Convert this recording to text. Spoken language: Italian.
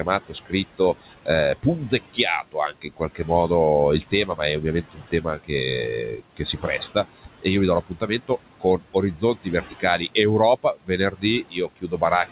chiamato, scritto, eh, punzecchiato anche in qualche modo il tema, ma è ovviamente un tema che, che si presta e io vi do l'appuntamento con Orizzonti Verticali Europa venerdì, io chiudo baracca e